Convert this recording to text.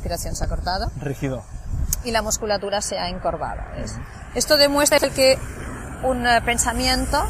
respiración se ha cortado. Rígido. Y la musculatura se ha encorvado. Esto demuestra el que un eh, pensamiento